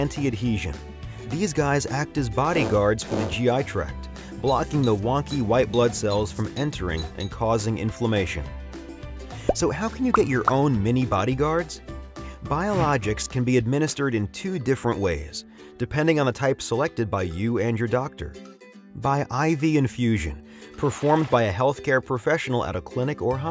anti-adhesion. These guys act as bodyguards for the GI tract, blocking the wonky white blood cells from entering and causing inflammation. So how can you get your own mini bodyguards? Biologics can be administered in two different ways, depending on the type selected by you and your doctor. By IV infusion, performed by a healthcare professional at a clinic or